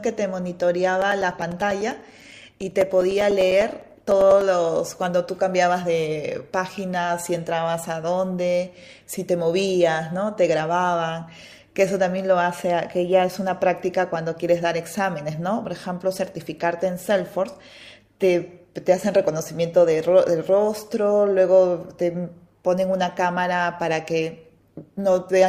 que te monitoreaba la pantalla y te podía leer todos los, cuando tú cambiabas de página, si entrabas a dónde, si te movías, ¿no? Te grababan, que eso también lo hace, que ya es una práctica cuando quieres dar exámenes, ¿no? Por ejemplo, certificarte en Salesforce, te, te hacen reconocimiento de ro- del rostro, luego te ponen una cámara para que no vean